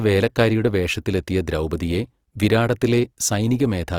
വേലക്കാരിയുടെ വേഷത്തിൽ എത്തിയ ദ്രൗപദിയെ വിരാടത്തിലെ സൈനിക മേധാവി